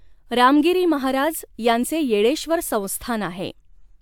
रामगिरी महाराज यांचे येळेश्व़र संस्थान आहे.